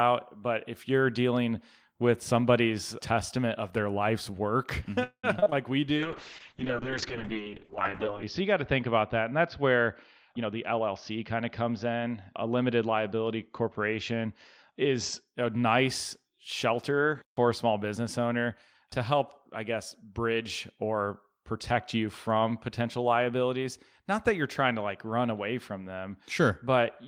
about. But if you're dealing with somebody's testament of their life's work mm-hmm. like we do, you know, there's going to be liability. So you got to think about that. And that's where, you know, the LLC kind of comes in. A limited liability corporation is a nice shelter for a small business owner to help, I guess, bridge or protect you from potential liabilities. Not that you're trying to like run away from them. Sure. But